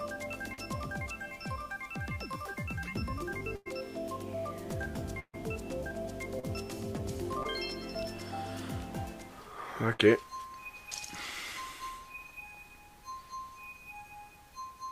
Ok.